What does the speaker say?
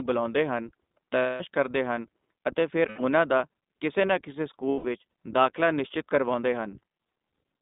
ਬੁਲਾਉਂਦੇ ਹਨ, ਤਲਾਸ਼ ਕਰਦੇ ਹਨ ਅਤੇ ਫਿਰ ਉਨ੍ਹਾਂ ਦਾ ਕਿਸੇ ਨਾ ਕਿਸੇ ਸਕੂਲ ਵਿੱਚ ਦਾਖਲਾ ਨਿਸ਼ਚਿਤ ਕਰਵਾਉਂਦੇ ਹਨ।